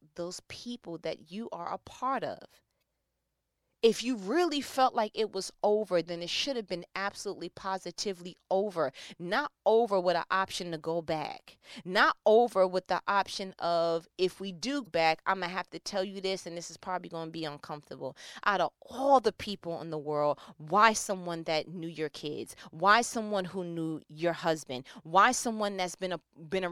those people that you are a part of if you really felt like it was over, then it should have been absolutely positively over, not over with an option to go back, not over with the option of if we do back, I'm going to have to tell you this, and this is probably going to be uncomfortable. Out of all the people in the world, why someone that knew your kids? Why someone who knew your husband? Why someone that's been, a, been